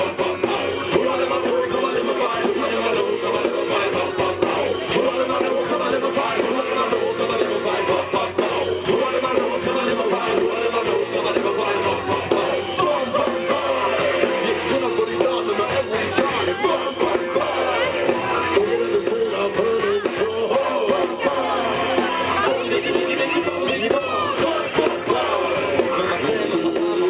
motherfucker.